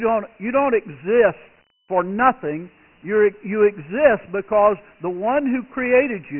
don't, you don't exist for nothing you're, you exist because the one who created